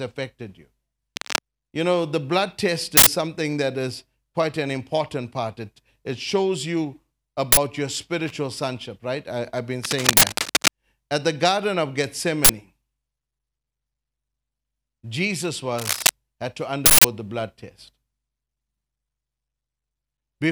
affected you. You know, the blood test is something that is quite an important part. It, it shows you about your spiritual sonship, right? I, I've been saying that. At the Garden of Gethsemane, Jesus was had to undergo the blood test.